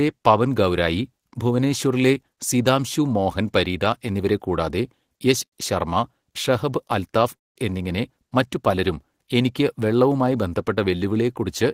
പവൻ ഗൗരായി, ഭുവനേശ്വറിലെ സിതാംശു മോഹൻ പരീദാ എന്നിവരെ കൂടാതെ യശ് ശർമ്മ, ഷഹബ് അൽത്താഫ് എന്നിങ്ങനെ മറ്റു പലരും എനിക്ക് വെള്ളവുമായി ബന്ധപ്പെട്ട വെല്ലുവിളിയെക്കുറിച്ച്